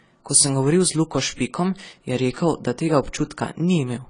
Ko sem govoril z Luko Špikom, je rekel, da tega občutka ni imel.